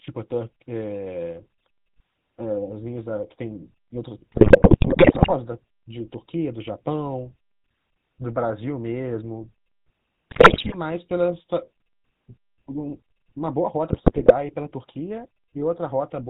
tipo Tur- é, as linhas da, que tem em outros, é, bem famosas da, de Turquia, do Japão, do Brasil mesmo. Tente ir mais pela situa- um- uma boa rota para você pegar ir pela Turquia e outra rota boa